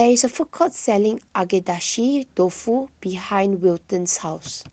there is a food courts selling Agedashi Dofu behind Wilton's house